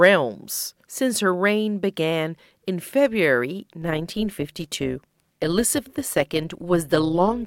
realms since her reign began in February 1952. Elizabeth II was the longest